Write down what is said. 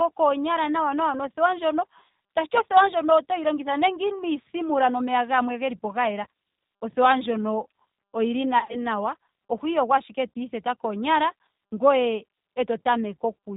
koonyala nawa nawa nothewa ndjono. tashiti othewa ndjono otayo longitha nenge ino isimula nomeya gamwe gelipo ga yela. othewa ndjono oyili nale nawa. oho iyogo ashike eto itheta koonyala. ngoye eto tameke oku